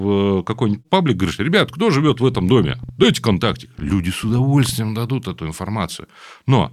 в э, какой-нибудь паблик, говоришь, ребят, кто живет в этом доме? Дайте контактик. Люди с удовольствием дадут эту информацию. Но